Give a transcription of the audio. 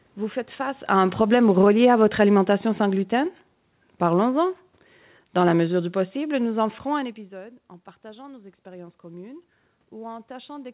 Vous faites face à un problème relié à votre alimentation sans gluten Parlons-en. Dans la mesure du possible, nous en ferons un épisode en partageant nos expériences communes ou en tâchant